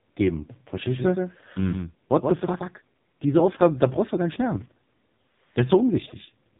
geben. Verstehst du? Mhm. What the fuck? Diese Aufgabe, da brauchst du gar nicht lernen. Das ist so unwichtig.